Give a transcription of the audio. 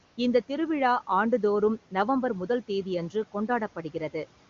இந்தத் திருவிழா ஆண்டுதோறும் நவம்பர் முதல் தேதியன்று கொண்டாடப்படுகிறது.